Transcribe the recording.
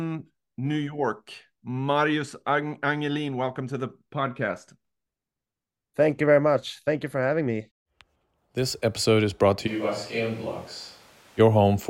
New York. Marius Ang- Angelin, welcome to the podcast. Thank you very much. Thank you for having me. This episode is brought to you by Scandlux, your home